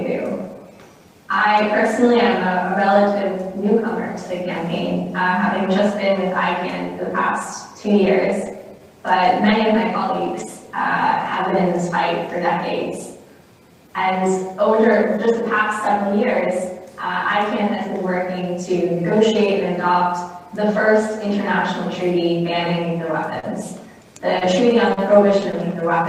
do. I personally am a, relative newcomer to the campaign, uh, having just been with ICAN for the past two years, but many of my colleagues uh, have been in this fight for decades. And over just the past several years, uh, ICAN has been working to negotiate and adopt the first international treaty banning the weapons. The Treaty on the Prohibition of Nuclear